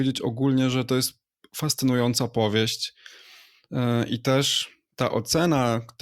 ogólnie, że to jest fascynująca powieść e, i też ta ocena